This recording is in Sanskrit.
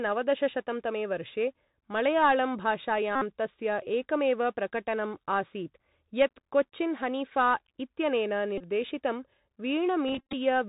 नवदशशतं तमे वर्षे मळयाळम् भाषायां तस्य एकमेव प्रकटनम् आसीत्, यत् कोचिन् हनीफ़ा इत्यनेन निर्देशितं वीण मीट्टिय